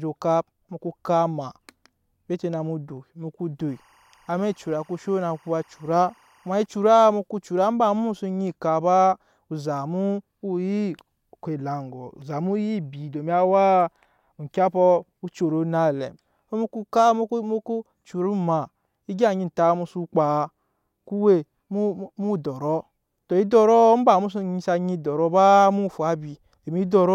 je kap mu ko kap o maa bete na mu doi mu ko doi amɛk ecura ku ba sho na mu cura kuma ecuraa mu ko cura inba mu so nyi ecura inba mu so nyi ekap ba onzat mu woo ko elaŋ egɔ ozat mu nyi bii domin awaa okyapɔ o coro naŋ elɛm mu ko kap, cura o maa egya eŋke entat mu so kpa o we mu doro tɔ edoro inba mu onyi sa nyi edoro ba mu fwabi domin edoro